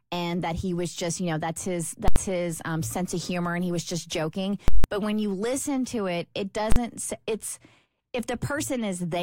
and that he was just you know that's his that's his um, sense of humor and he was just joking but when you listen to it it doesn't it's if the person is